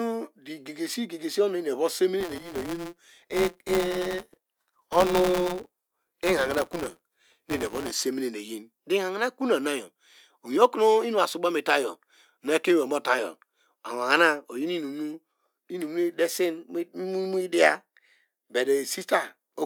yinu gegesi onu eni evusemi neyi yi oyi ihahina kona nu eni eva semi neyin miwi okonu inusu ibaw mitayo nu oyi inum nu idesi nu mu yi diya but esita but